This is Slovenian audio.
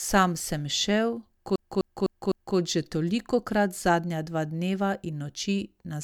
Sam sem šel, kot že tolikokrat zadnja dva dneva in noči,